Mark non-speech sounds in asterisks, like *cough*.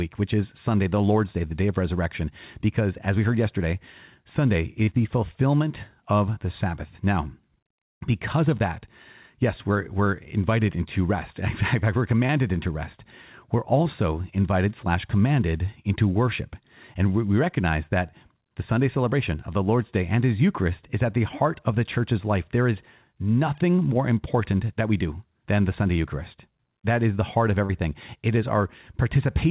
week, which is Sunday, the Lord's Day, the day of resurrection. Because as we heard yesterday, Sunday is the fulfillment of the Sabbath. Now, because of that, yes, we're, we're invited into rest. *laughs* In fact, we're commanded into rest. We're also invited slash commanded into worship. And we recognize that the Sunday celebration of the Lord's Day and his Eucharist is at the heart of the church's life. There is nothing more important that we do than the Sunday Eucharist. That is the heart of everything. It is our participation